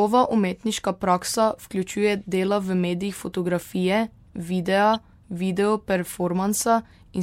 umetniška praksa vključuje dela v medijih fotografije, videa, videoperformansa,